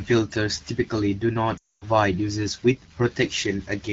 filters typically do not provide users with protection against